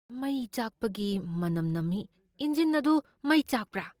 ꯃꯩ ꯆꯥꯛꯄꯒꯤ ꯃꯅꯝ ꯅꯝꯃꯤ꯫ ꯏꯟꯖꯤꯟ ꯑꯗꯨ ꯃꯩ ꯆꯥꯛꯄ꯭ꯔꯥ?